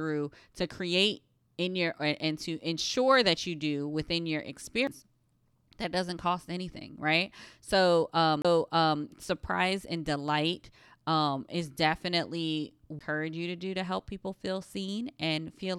through to create in your and to ensure that you do within your experience that doesn't cost anything right so um, surprise and delight um, is definitely what encourage you to do to help people feel seen and feel